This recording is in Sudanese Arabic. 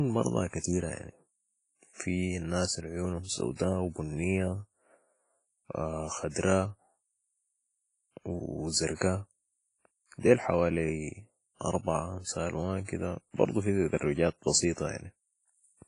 برضا كتيرة يعني، في الناس العيونهم سوداء أو بنية خضراء و زرقاء، ديل حوالي أربعة خمسة ألوان كدة برضو في تدرجات بسيطة.